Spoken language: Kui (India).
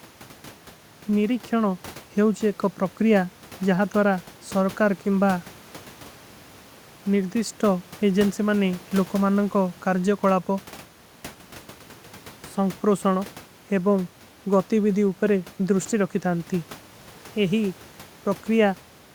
ନିରିକ୍ଯନୋଂ ହେଵଚ ଏକ ପ୍ରକ୍ରିଯା ଜହାଂ ତୋରା ସରକାର କେଂବା ନିର୍ଦିଷ୍ଟୋଂ। ଏଜଂସେ ମନେ ଲୋକୋମାନନ କୋ କରଜଯ କୋଡାପୋ ସଂକ୍ପ୍ରୋଶନୋଂ ଏବଂଗ। ଗତିଵିଦୀ ଉପରେ ଦ୍ରୁଷ୍ଟୀ ରଖି ଥାନତୀ। ଯହୀ ପ୍ରକ୍ରିଯା